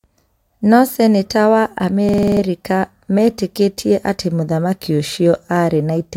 No seneta wa Amerika metĩkĩtie atĩ mũthamaki ũcio aarĩ na